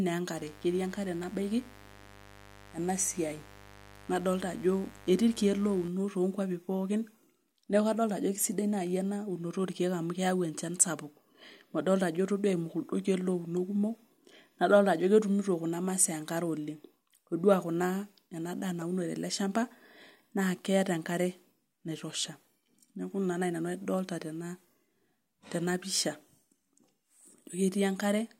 naa enkare, ketii enkare nabaiki eena siai. Nadolta aajo ketii irkeek louno tokwapi pooki niaku kadolta aajo kesidai naaji eena unoto orkeek amuu keyau enchan sapuk. Amuu aolta aaajo oor eimu kuldo keek kumok naa ketumito kuna masaa enkare oleng. Toduaa eele shamba ouno teena naa keeta enkare naitosha. Niaku iina naaji nanu adolta teena pisha. Aajo ketii enkare,